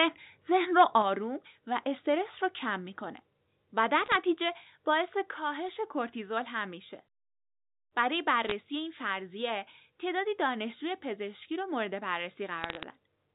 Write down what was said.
ذهن رو آروم و استرس رو کم میکنه و در نتیجه باعث کاهش کورتیزول هم میشه. برای بررسی این فرضیه تعدادی دانشجوی پزشکی رو مورد بررسی قرار دادن